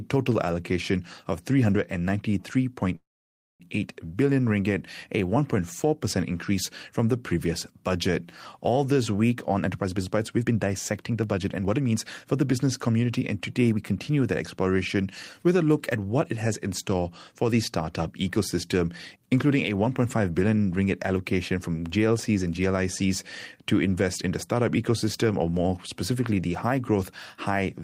total allocation of 393.8 billion ringgit, a 1.4% increase from the previous budget. All this week on Enterprise BizBytes, we've been dissecting the budget and what it means for the business community and today we continue that exploration with a look at what it has in store for the startup ecosystem including a 1.5 billion ringgit allocation from GLCs and GLICs to invest in the startup ecosystem, or more specifically, the high growth, high